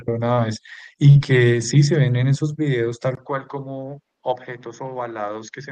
aeronaves y que sí se ven en esos videos tal cual como objetos ovalados que se mueven